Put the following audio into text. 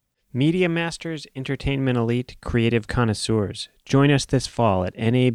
Media masters, entertainment elite, creative connoisseurs, join us this fall at NAB